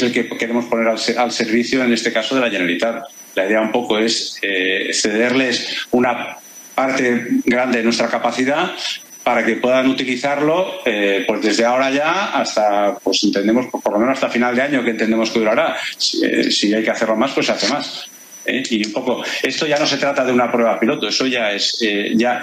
el que queremos poner al, servicio, en este caso, de la Generalitat. La idea un poco es eh, cederles una parte grande de nuestra capacidad para que puedan utilizarlo eh, pues desde ahora ya hasta, pues entendemos, por lo menos hasta final de año que entendemos que durará. Si, si hay que hacerlo más, pues se hace más. ¿eh? Y un poco, esto ya no se trata de una prueba piloto, eso ya, es, eh, ya,